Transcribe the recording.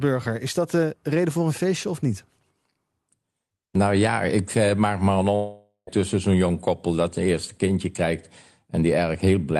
wereldburger. Is dat de reden voor een feestje of niet? Nou ja, ik eh, maak maar een tussen zo'n jong koppel dat een eerste kindje krijgt. en die erg heel blij